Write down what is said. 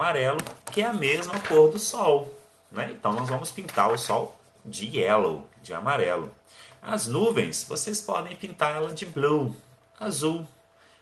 amarelo, que é a mesma cor do sol. Né? Então nós vamos pintar o sol de yellow, de amarelo. As nuvens, vocês podem pintar ela de blue, azul. O